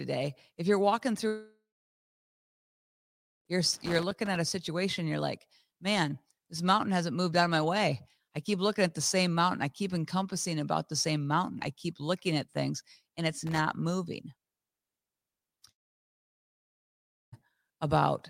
today. If you're walking through you're you're looking at a situation, you're like, man, this mountain hasn't moved out of my way. I keep looking at the same mountain. I keep encompassing about the same mountain. I keep looking at things and it's not moving. about